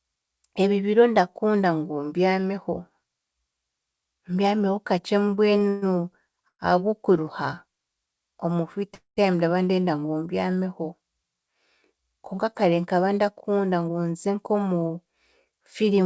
Ebi biro ndakunda ngu mbyameho, mbyameho kakye mbwenu ahabw'okuruha omu free time ndaba ndenda ngu mbyameho. Konka kare nkaba ndakunda ngu nze nk'omu firimu